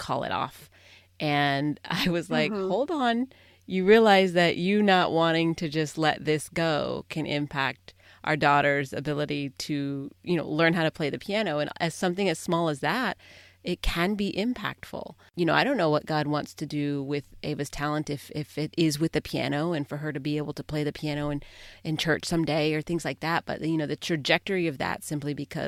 call it off. And I was like, mm-hmm. hold on. You realize that you not wanting to just let this go can impact our daughter's ability to, you know, learn how to play the piano. And as something as small as that, it can be impactful. You know, I don't know what God wants to do with Ava's talent if if it is with the piano and for her to be able to play the piano in in church someday or things like that, but you know, the trajectory of that simply because